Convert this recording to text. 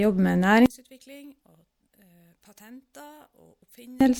jobber med næringsutvikling og d patenter og oppfinnelser.